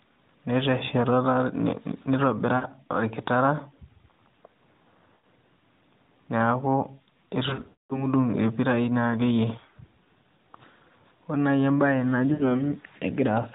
netesheta tatoi nitobira orkitara. Neeku nedung'dung' irpirai nakeyie. Ore nai ebae najo nanu kegira aasa